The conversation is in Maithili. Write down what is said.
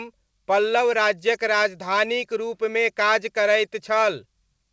पल्लव राज्यक राजधानीक रूपमे काज करैत छल।